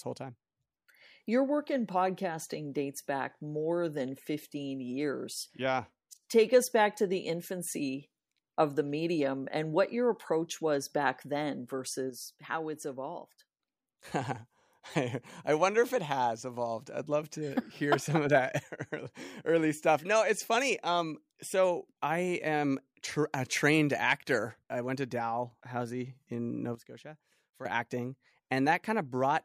whole time. Your work in podcasting dates back more than 15 years. Yeah. Take us back to the infancy of the medium and what your approach was back then versus how it's evolved. I wonder if it has evolved. I'd love to hear some of that early stuff. No, it's funny. Um, so I am tra- a trained actor. I went to Dalhousie in Nova Scotia for acting, and that kind of brought